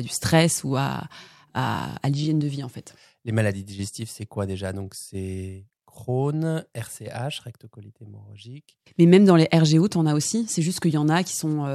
du stress ou à, à, l'hygiène de vie, en fait. Les maladies digestives, c'est quoi déjà Donc, c'est Crohn, RCH, rectocolite hémorragique. Mais même dans les RGO, tu en as aussi. C'est juste qu'il y en a qui sont